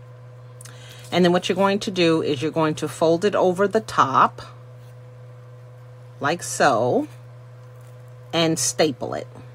And then what you're going to do is you're going to fold it over the top, like so, and staple it.